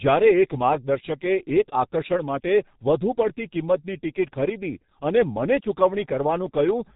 જ્યારે એક માર્ગદર્શકે એક આકર્ષણ માટે વધુ પડતી કિંમતની ટિકિટ ખરીદી અને મને ચૂકવણી કરવાનું કહ્યું